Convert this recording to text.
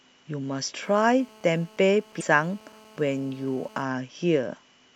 YOU must Try Temper Pisang when YOU Are here